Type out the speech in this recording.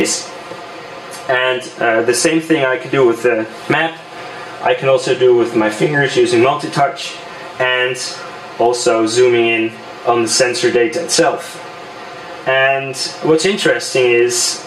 days and uh, the same thing I can do with the map I can also do with my fingers using multi-touch and also zooming in on the sensor data itself and what's interesting is